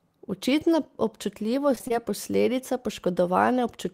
Očitna občutljivost je posledica poškodovane